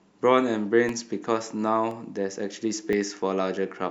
brawn and brains because now there's actually space for larger crowds